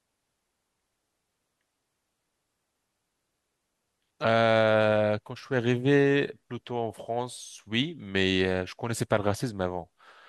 Euh, quand je suis arrivé plutôt en France, oui, mais euh, je connaissais pas le racisme avant.